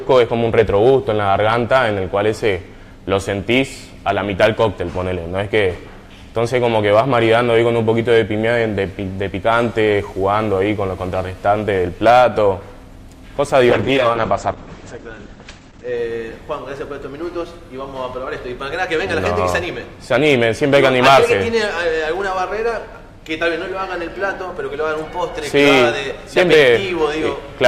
busco es como un retrogusto en la garganta en el cual ese lo sentís a la mitad del cóctel, ponele, no es que... Entonces como que vas maridando ahí con un poquito de, pimienta, de, de picante, jugando ahí con los contrarrestantes del plato, cosas divertidas van a pasar. Exactamente eh, Juan, gracias por estos minutos y vamos a probar esto. Y para que nada, que venga la gente que se anime. Se anime, siempre hay que animarse. que tiene eh, alguna barrera, que tal vez no lo hagan el plato, pero que lo hagan un postre, que lo de, siempre, eh,